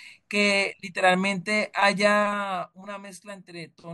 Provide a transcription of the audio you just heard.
que literalmente haya una mezcla entre tonos